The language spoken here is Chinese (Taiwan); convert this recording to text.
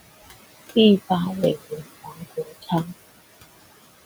立法委員黃國昌